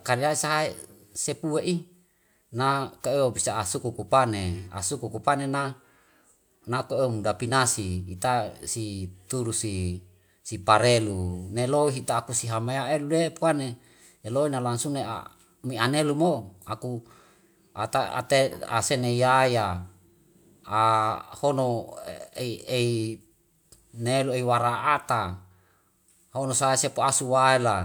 kade ai sahai sepua we'i na ke'o bisa asuku kupane, asuku kupane na na ka dapinasi ita si turu si siparelu. Neloi ita aku sihame elu de kan heloi na langsune mi anelu mo'o aku ata ate asena yaya hono ei nelu ei wara ata hono sae sepu asu waela.